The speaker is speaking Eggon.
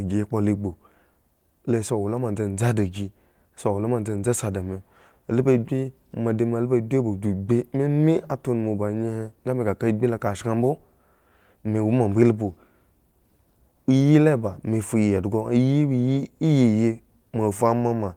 tagi kpo lagbu la si owlama dzendze dagi si owlama dzendze si dime lubhu asi moa di me lubbu agbi ba ngbigbi me me atan unumu ba anye he nga me ka ka agbi lo ka shran mbo me woma elubhu iyi la ba me fu iyi dhso iyi iyiyi moa fu ema ma